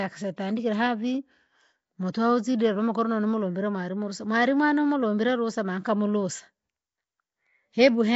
akasetandikire haa vii, motwo uzidie rumo kono nimulumbile mali mulusa malimwana umulumbile ruhusa mankamulusa. Yebu